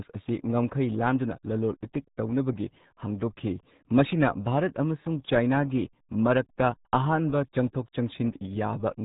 ꯑꯁꯤ ꯉꯝꯈꯩ ꯂꯥꯟꯗꯨꯅ ꯂꯂꯣꯟ ꯏꯇꯤꯛ ꯇꯧꯅꯕꯒꯤ ꯍꯥꯡꯗꯣꯛꯈꯤ꯫ ꯃꯁꯤꯅ ꯚꯥꯔꯠ ꯑꯃꯁꯨꯡ ꯆꯥꯏꯅꯥꯒꯤ ꯃꯔꯛꯇ ꯑꯍꯥꯟꯕ ꯆꯪꯊꯣꯛ ꯆꯪꯁꯤꯟ ꯌꯥꯕ